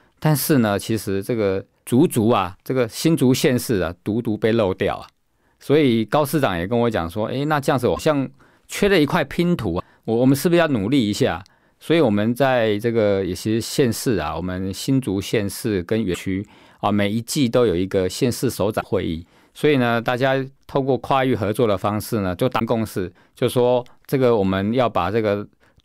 但是呢，其实这个。足足啊，这个新竹县市啊，独独被漏掉啊，所以高市长也跟我讲说，哎，那这样子我像缺了一块拼图我我们是不是要努力一下？所以我们在这个也是县市啊，我们新竹县市跟园区啊，每一季都有一个县市首长会议，所以呢，大家透过跨域合作的方式呢，就达共识，就说这个我们要把这个。